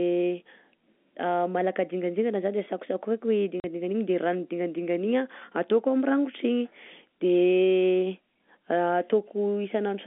malaka dingadingana zaho de tsakotsakoiko dingadingana igny de ranon'ny dingadingan'igny ataoko amin'ny rangotra igny, de ataoko isan'andro